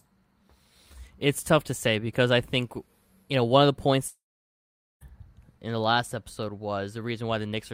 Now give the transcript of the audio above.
it's tough to say because I think you know one of the points in the last episode was the reason why the Knicks are